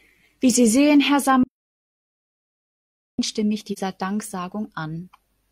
Wie Sie sehen, Herr Samland, einstimmig dieser Danksagung an.